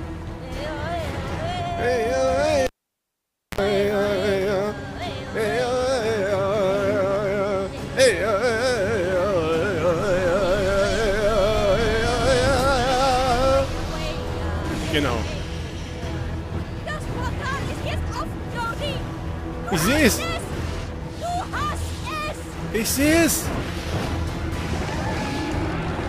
siehst.